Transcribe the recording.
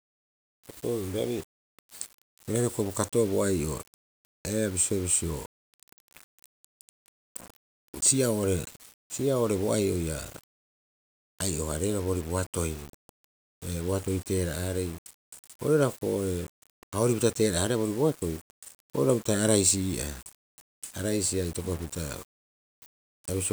Hioko'i oiraarei- oiraarei hioko'i bokato'oo bo ai'o ee, bisio- bisio si'ao oore- si'ao oore bo ai'o ia ai'o haaribaa boori boatoi, ee, boatoi teera'aarei oira ko'ee a horipita teera'aribaa boori boatoi oira uta araisi ii'aa, araisi a i tokopapita a bisio